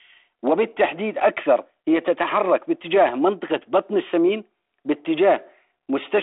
وبالتحديد أكثر هي تتحرك باتجاه منطقة بطن السمين باتجاه مستشفى